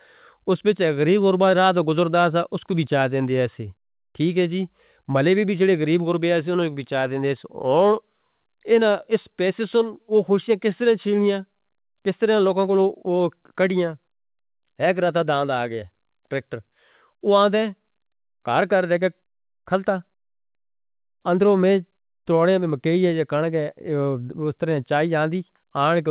اس پہ چھے غریب غربہ راہ تو گزر دا تھا اس کو بھی چائے دے دے ہیں سی۔ ٹھیک ہے جی ملے بھی بھی جڑے غریب غربہ ہے سی انہوں نے بھی چائے دے دے ہیں۔ اینا اس پیسے سن او خوشیاں کس طرح چھینیاں کس طرح لوگاں کو کڑیاں۔ ہے کراتا داند آ گیا ٹریکٹر۔ وہ آندے کار کار دے کے خلطہ اندر وہ میں تڑوڑیاں میں مکئی ہے یا کانگ ہے اس طرح چائے جاندی۔ آندے کہ